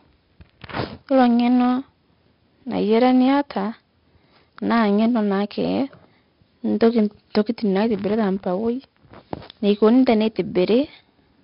yiolo ng'eno nayiari niata naa ng'eno naake ntoki ntokitin naitibiri te mbaoi, neikoni tenetibiri,